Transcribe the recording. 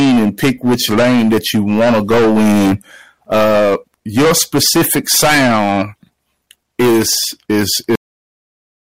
and pick which lane that you want to go in uh your specific sound is is it's none